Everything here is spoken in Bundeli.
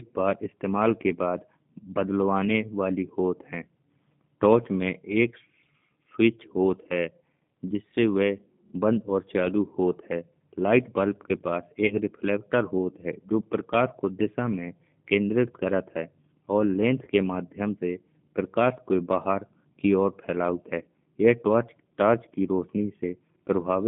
एक बार इस्तेमाल करण के बाद बदलावने वाली भी होत हैं। टॉर्च में एक स्विच होत है जिससे वह बंद और चालू होत है। लाइट बल्ब के पास रिफ्लेक्टर होत है जो प्रकाश को दिशा में केंद्रित करत है और लेंस के माध्यम से प्रकाश को बाहर की ओर फैलावत है। एक टॉर्च टॉर्च की रोशनी से प्रभावित